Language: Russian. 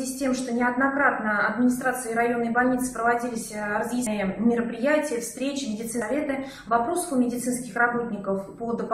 с тем, что неоднократно администрации районной больницы проводились а, разъяснительные мероприятия, встречи, медицинские советы, вопросов у медицинских работников по